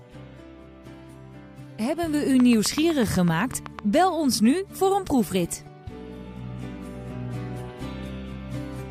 Hebben we u nieuwsgierig gemaakt? Bel ons nu voor een proefrit.